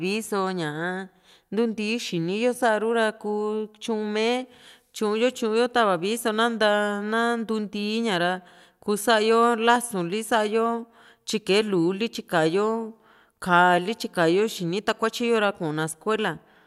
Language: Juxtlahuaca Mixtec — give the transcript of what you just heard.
vii so ñaa nti ntii xini yo sa´ru ra kuu tyuuu´me tyu´yo tyu´yo tava vii so na ntuu ntii ña ra kuu sa´yo lasu li sa´a yo tyikae luli tyika yo ka´a li tyikayo xini takuatyi yo ra kuu na escuela